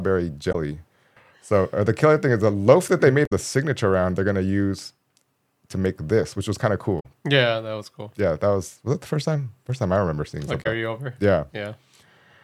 jelly. So, uh, the killer thing is the loaf that they made the signature round, they're going to use to make this, which was kind of cool. Yeah, that was cool. Yeah, that was, was that the first time? First time I remember seeing like carry like that. Yeah. Yeah.